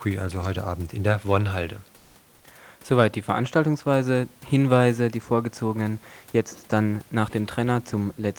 also heute Abend in der Wonhalde. Soweit die Veranstaltungsweise, Hinweise, die vorgezogenen. Jetzt dann nach dem Trenner zum